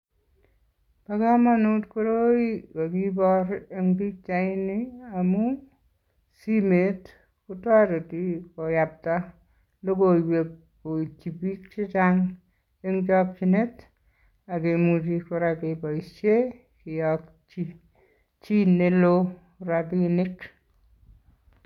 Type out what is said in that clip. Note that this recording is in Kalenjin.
Bo kamanut koroi kakibor eng pikchaini amu, simet kotoreti koyakta lokoiwek koitchi biik che chang eng chokchinet akemuji kora keboisie keyokchi chii ne loo robinik.